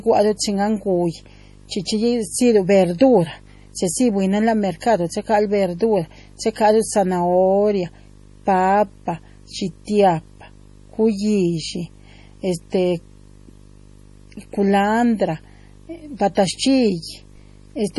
guaru chin anh guiinn, chxhíchi siru verdura, chxe si buiin lanh mercadu, checaru verdura, checarú zanahoria, papa, yhitiapa, cuisxhi, culandra, bataschxii,